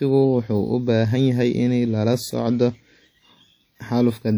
wuxuu u baahan yahay inuu la socdo xaalufka